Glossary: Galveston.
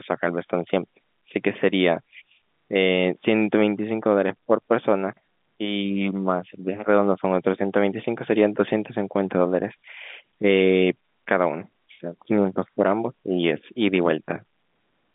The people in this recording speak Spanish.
a Galveston siempre. Así que sería eh, 125 dólares por persona y más el viaje redondo son otros ciento veinticinco serían 250 dólares eh, cada uno. O sea, 500 por ambos y es ida y vuelta.